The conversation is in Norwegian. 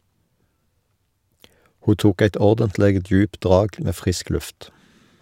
Ho tok eit ordentleg djupt drag med frisk luft.